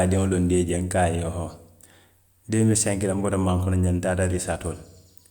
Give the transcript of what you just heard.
a diŋo loondi i ye jee, n ko a ye iyoo, biriŋ le senki loŋ n bota mankonoŋ jaŋ n taata riisaatooli,